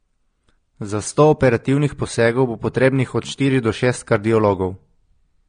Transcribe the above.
Za sto operativnih posegov bo potrebnih od štiri do šest kardiologov.